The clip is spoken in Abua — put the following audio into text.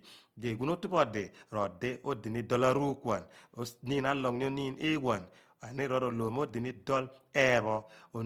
di eghuun aruukuan still oniin aloogh ni nyo niin eeghuan aniir pho rooloom mo odi ni dool eepho